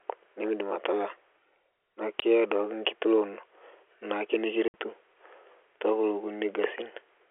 nimidim atalaa naaku iya duake nkiti loon naake nikiretu tokulo gasin kunini